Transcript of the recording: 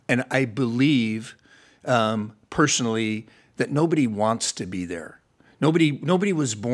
And I believe um, personally that nobody wants to be there. Nobody, nobody was